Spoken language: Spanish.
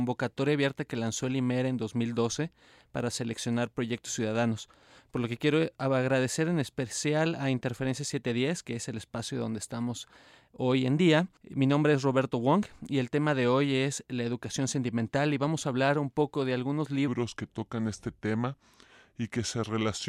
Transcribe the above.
convocatoria abierta que lanzó el IMER e en 2012 para seleccionar proyectos ciudadanos. Por lo que quiero agradecer en especial a Interferencia 710, que es el espacio donde estamos hoy en día. Mi nombre es Roberto Wong y el tema de hoy es la educación sentimental y vamos a hablar un poco de algunos libros que tocan este tema y que se relacionan